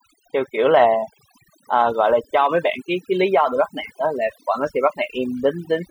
theo kiểu là ờ, gọi là cho mấy bạn cái cái lý do để bắt nạt đó là bọn nó sẽ bắt nạt em đến đến